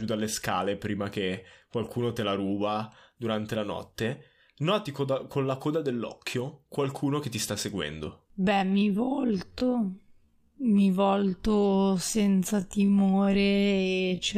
giù dalle scale prima che qualcuno te la ruba durante la notte, noti coda- con la coda dell'occhio qualcuno che ti sta seguendo. Beh, mi volto. Mi volto senza timore e